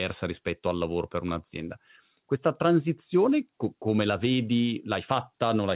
diversa rispetto al lavoro per un'azienda questa transizione co- come la vedi? L'hai fatta? Non l'hai